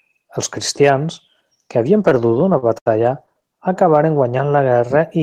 Els cristians, que havien perdut una batalla, acabaren guanyant la guerra